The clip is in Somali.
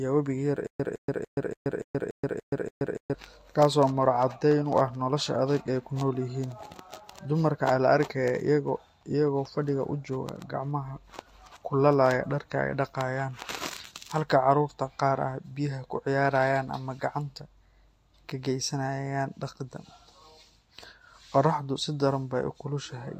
wabiga yar kaas oo maro caddeyn u ah nolosha adag ee ay ku nool yihiin. Dumarka ayaa la arkayaa iyaga oo fadhiga u jooga, gacmaha ku laalaya dharka ay dhaqayaan, halka caruurta qaar ay biyaha ku ciyaarayaan ama gacanta ka geysanayaan dhaqidda. Qorraxdu si daran bay u kulushahay,